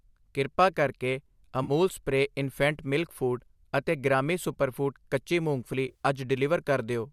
ਕਿਰਪਾ ਕਰਕੇ Amul spray infant milk food ਅਤੇ ਗ੍ਰਾਮੀ ਸੁਪਰਫੂਡ ਕੱਚੀ ਮੂੰਗਫਲੀ ਅੱਜ ਡਿਲੀਵਰ ਕਰ ਦਿਓ।